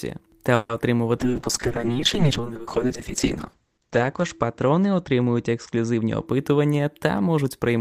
та отримувати випуски раніше, ніж вони виходять офіційно. Також патрони отримують ексклюзивні опитування та можуть